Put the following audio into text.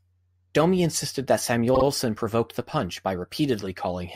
Domi insisted that Samuelsson provoked the punch by repeatedly calling